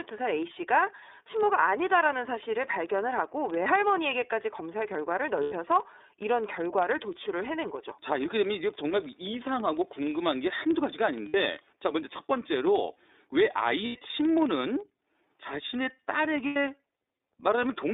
22살 A씨가 친모가 아니다라는 사실을 발견을 하고 외할머니에게까지 검사 결과를 넓혀서 이런 결과를 도출을 해낸 거죠. 자, 이렇게 되면 지금 정말 이상하고 궁금한 게 한두 가지가 아닌데 자, 먼저 첫 번째로 왜 아이의 친모는 자신의 딸에게 말하자면